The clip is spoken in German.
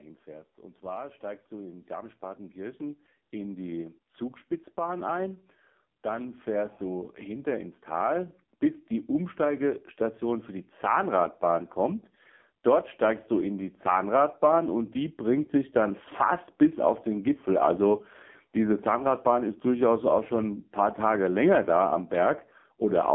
fährst. Und zwar steigst du in Garmisch-Partenkirchen in die Zugspitzbahn ein, dann fährst du hinter ins Tal bis die Umsteigestation für die Zahnradbahn kommt. Dort steigst du in die Zahnradbahn und die bringt dich dann fast bis auf den Gipfel. Also diese Zahnradbahn ist durchaus auch schon ein paar Tage länger da am Berg oder